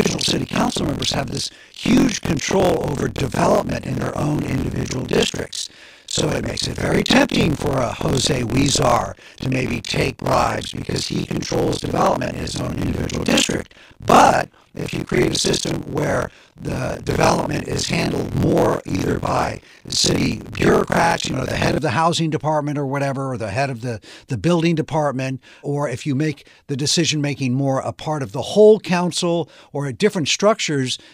city council members have this huge control over development in their own individual districts. So it makes it very tempting for a Jose Huizar to maybe take bribes because he controls development in his own individual district. But if you create a system where the development is handled more either by city bureaucrats, you know, the head of the housing department or whatever, or the head of the, the building department, or if you make the decision making more a part of the whole council or different structures,